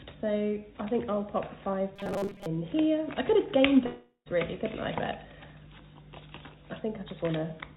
So I think I'll pop five pounds in here. I could have game day really, couldn't I? But I think I just want to